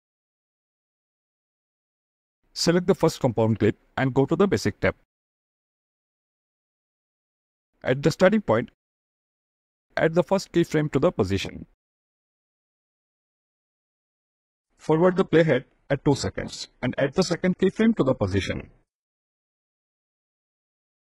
Select the first compound clip and go to the basic tab. At the starting point, add the first keyframe to the position. Forward the playhead at 2 seconds and add the second keyframe to the position.